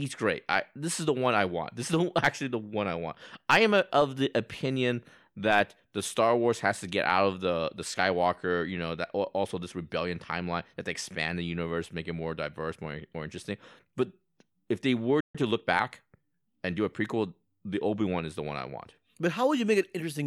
He's great. I, this is the one I want. This is the, actually the one I want. I am a, of the opinion that the Star Wars has to get out of the the Skywalker, you know, that also this rebellion timeline that they expand the universe, make it more diverse, more more interesting. But if they were to look back and do a prequel, the Obi Wan is the one I want. But how would you make an interesting